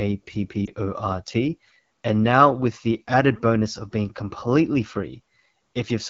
A P P O R T, and now with the added bonus of being completely free if you've